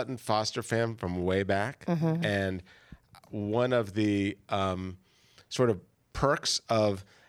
Foster fan from way back, mm-hmm. and one of the um, sort of perks of